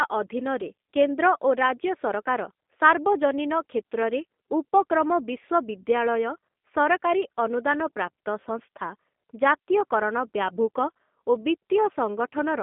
ଅଧୀନରେ କେନ୍ଦ୍ର ଓ ରାଜ୍ୟ ସରକାର ସାର୍ବଜନୀନ କ୍ଷେତ୍ରରେ ଉପକ୍ରମ ବିଶ୍ଵବିଦ୍ୟାଳୟ ସରକାରୀ ଅନୁଦାନପ୍ରାପ୍ତ ସଂସ୍ଥା ଜାତୀୟକରଣ ବ୍ୟାଭୂକ ଓ ବିତ୍ତୀୟ ସଙ୍ଗଠନର